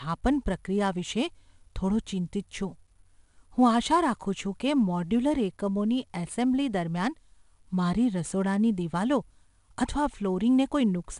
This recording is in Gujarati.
સ્થાપન પ્રક્રિયા વિશે થોડો ચિંતિત છું. હું આશા રાખું છું કે મોડ્યુલર એકમોની એસેમ્બલી દરમિયાન મારી રસોડાની દિવાલો અથવા ફ્લોરિંગને કોઈ નુકસાન